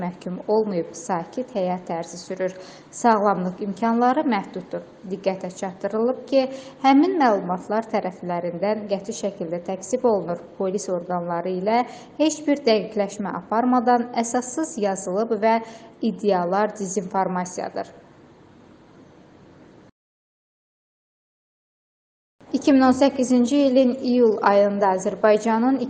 məhkum olmayıb, sakit həyat tərzi sürür. Sağlamlıq imkanları məhduddur. Diqqətə çatdırılıb ki, həmin məlumatlar tərəflərindən qəti şəkildə təksib olunur. Polis orqanları ilə heç bir dəqiqləşmə aparmadan əsassız yazılıb və iddialar dezinformasiyadır. 2018-ci ilin iyul ayında Azərbaycanın